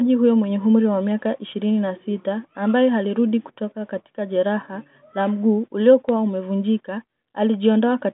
huyo mwenye umri wa miaka 26 ambaye alirudi kutoka katika jeraha la mguu uliokuwa umvunjika alijiondoa